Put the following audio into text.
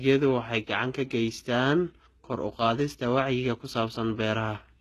Dalagyadu waxay gacan ka geystaan ??kor u qaadista wacyiga ku saabsan beeraha.